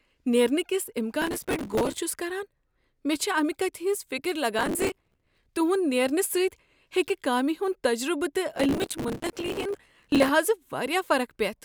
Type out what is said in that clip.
نیرنہٕ کس امکانس پیٹھ غور چھس کران، مےٚ چھےٚ امہ کتھ ہٕنٛز فکر لگان ز تہنٛد نیرنہٕ سۭتۍ ہیٚکہ کامہ ہنٛد تجربہٕ تہٕ علمٕچ منتقلی ہٕنٛد لحاظٕ واریاہ فرق پیتھ